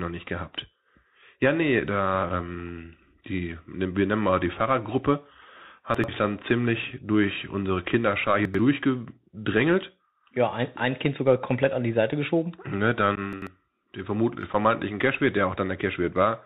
noch nicht gehabt. Ja, nee, da, ähm, die, wir nennen mal die Fahrradgruppe, hat sich dann ziemlich durch unsere Kinderschar hier durchgedrängelt. Ja, ein, ein Kind sogar komplett an die Seite geschoben. Ne, dann den vermutlich, vermeintlichen Cashwert, der auch dann der Cashwert war,